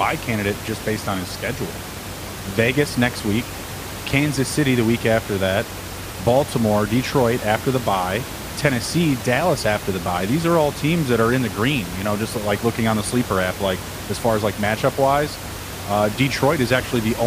buy candidate just based on his schedule. Vegas next week, Kansas City the week after that, Baltimore, Detroit after the buy, Tennessee, Dallas after the buy. These are all teams that are in the green. You know, just like looking on the sleeper app, like as far as like matchup wise, uh, Detroit is actually the